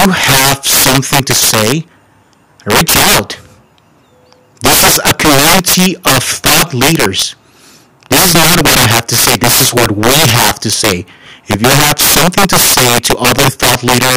have something to say, reach out. This is a community of thought leaders. This is not what I have to say, this is what we have to say. If you have something to say to other thought leaders